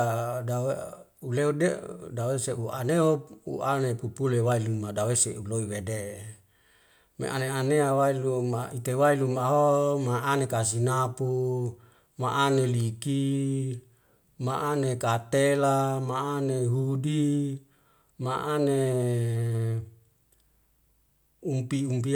da uleude dawese uaneo uane pupule wiluma dawese uloiwede, me ane anea wailuma ite wailuma aho ma ane kasinapu, ma ane liki, ma ane katela, ma ane hudiy, ma ane umpi